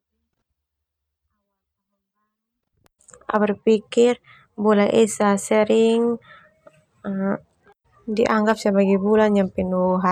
baru. Au berpikir bula Esa sering dianggap sebagai bulan yang penuh